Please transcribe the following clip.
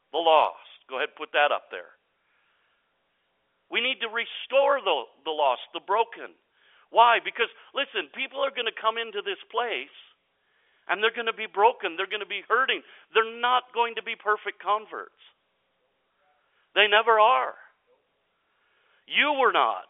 the lost. Go ahead and put that up there. We need to restore the, the lost, the broken. Why? Because, listen, people are going to come into this place and they're going to be broken. They're going to be hurting. They're not going to be perfect converts. They never are. You were not.